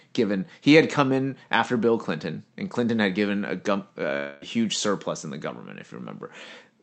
given he had come in after Bill Clinton, and Clinton had given a gum, uh, huge surplus in the government, if you remember.